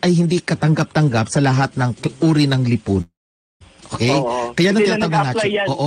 ay hindi katanggap-tanggap sa lahat ng uri ng lipunan. Okay? Oo. Kaya nang tinatawag na Yan.